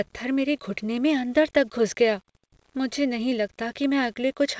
पत्थर मेरे घुटने में अंदर तक घुस गया। मुझे नहीं लगता कि मैं अगले कुछ